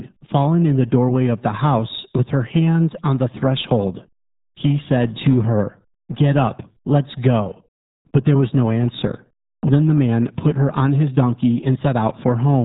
fallen in the doorway of the house with her hands on the threshold. He said to her, Get up, let's go. But there was no answer. Then the man put her on his donkey and set out for home.